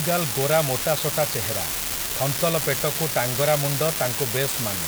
ଗୋଲ୍‌ଗାଲ୍ ଗୋରା ମୋଟାସୋଟା ଚେହେରା, ଥନ୍ତଲ ପେଟକୁ ଟାଙ୍ଗରାମୁଣ୍ଡ ତାଙ୍କୁ ବେଶ୍ ମାନେ ।